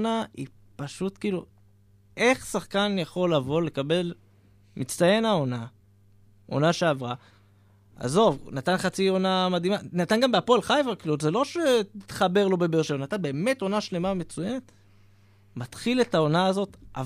העונה היא פשוט כאילו, איך שחקן יכול לבוא לקבל מצטיין העונה, עונה שעברה. עזוב, נתן חצי עונה מדהימה, נתן גם בהפועל חיפה, כאילו, זה לא שהתחבר לו בבאר שבע, נתן באמת עונה שלמה מצוינת. מתחיל את העונה הזאת